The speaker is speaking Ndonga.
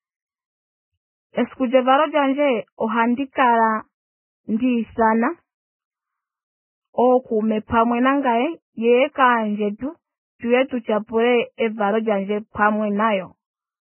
esiku lyevalo lyandje ohandi kala nda ithana ookuume pamwe nangame yeye kaandjetu tuye tu tyapule evalo lyandje pamwe nayo.